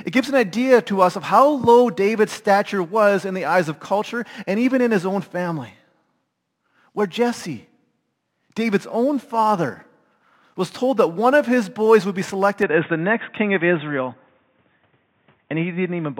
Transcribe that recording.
it gives an idea to us of how low David's stature was in the eyes of culture and even in his own family, where Jesse, David's own father, was told that one of his boys would be selected as the next king of Israel, and he didn't even